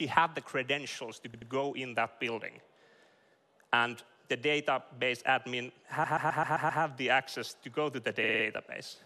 had the credentials to go in that building. And the database admin have the access to go to the database.